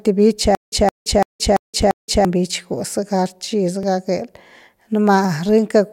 enty bichiah run bichi guz zga rchi zga gêel no ma rynka